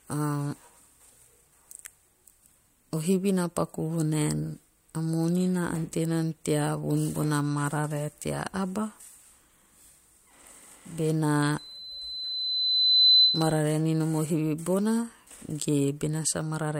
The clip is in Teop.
Ah. o hivi na paku vonaen. a moni na ante nana tea von bona mararae tea aba? Bena mararae ninom o hivi bona. ge bena sa mararae